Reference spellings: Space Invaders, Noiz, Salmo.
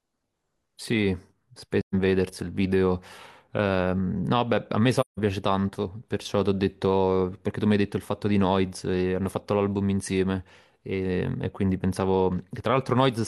Sì, Space Invaders, il video. Ehm, no, beh, a me Salmo piace tanto, perciò ti ho detto, perché tu mi hai detto il fatto di Noiz, e hanno fatto l'album insieme, e, e quindi pensavo, che tra l'altro Noiz